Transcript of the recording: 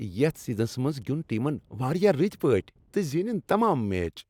یتھ سیزنس منٛز گِیُنٛد ٹیمن واریاہ رٔتۍ پٲٹھۍ تہٕ زینن تمام میچ۔